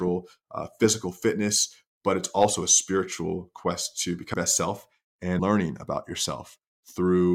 uh, physical fitness, but it's also a spiritual quest to becoming best self and learning about yourself through